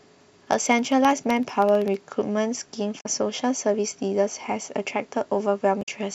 a centralised manpower recruitment scheme for social service leaders has attracted overwhelming interest